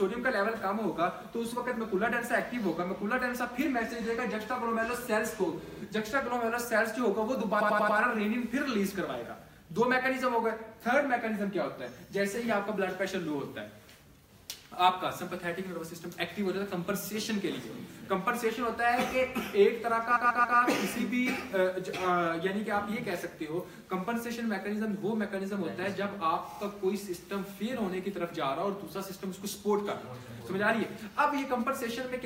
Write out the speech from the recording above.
sodium का level कम होगा तो उस वक्त मकूला डेंसा एक्टिव होगा मकूला डेंसा फिर मैसेज देगा जक्स्टा ग्लोमेलस सेल्स को जक्स्टा ग्लोमेलस सेल्स जो होगा वो दोबारा रेनिन फिर रिलीज करवाएगा दो मैकेनिज्म हो गए थर्ड मैकेनिज्म क्या होता है जैसे ही आपका ब्लड प्रेशर लो होता है आपका सिंपथेटिक नर्वस सिस्टम एक्टिव हो जाता है कंपनसेशन के लिए कंपनसेशन होता है कि एक तरह का किसी भी यानी कि आप ये कह सकते हो कंपनसेशन मैकेनिज्म वो मैकेनिज्म होता है जब आपका कोई सिस्टम फेल होने की तरफ जा रहा हो और दूसरा सिस्टम उसको सपोर्ट कर रहा हो समझ आ रही है अब ये कंपनसेशन में